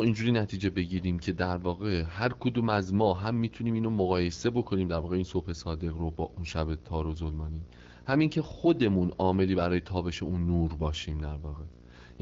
اینجوری نتیجه بگیریم که در واقع هر کدوم از ما هم میتونیم اینو مقایسه بکنیم در واقع این صبح صادق رو با اون شب تار و ظلمانی همین که خودمون عاملی برای تابش اون نور باشیم در واقع